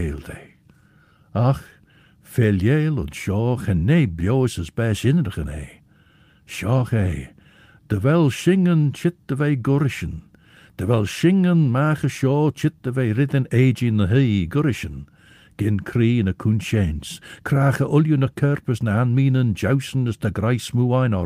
géaldéi. Ach, Feliel und Sjog en nee bloos is dus bijzinnigen he. Sjog he, terwijl zingen chitten wij gorschen, terwijl zingen maken sjo chitten wij in de hei gorschen. Gin kreen a kunchens, kragen oljun na kerpers na anminen jousen is de grijs moe een